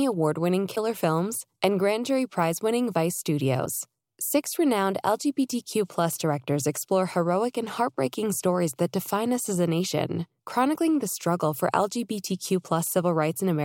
Award winning Killer Films and Grand Jury Prize winning Vice Studios. Six renowned LGBTQ directors explore heroic and heartbreaking stories that define us as a nation, chronicling the struggle for LGBTQ civil rights in